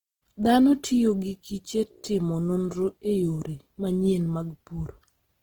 Dhano tiyo gi kiche timo nonro e yore manyien mag pur.